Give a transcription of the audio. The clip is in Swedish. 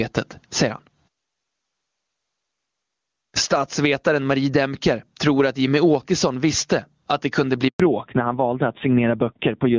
omedvetet, säger han. Statsvetaren Marie Demker tror att Jimmy Åkesson visste att det kunde bli bråk när han valde att signera böcker på